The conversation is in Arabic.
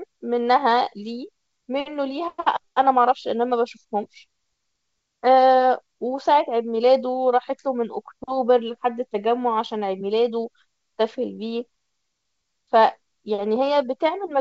منها ليه منه ليها انا معرفش ان انا ما بشوفهمش آه وساعة عيد ميلاده راحت له من اكتوبر لحد التجمع عشان عيد ميلاده احتفل بيه ف يعني هي بتعمل